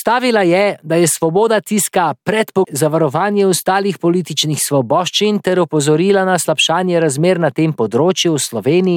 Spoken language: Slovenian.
Izpostavila je, da je svoboda tiska predpogoj za varovanje ostalih političnih svoboščin ter opozorila na slabšanje razmer na tem področju v Sloveniji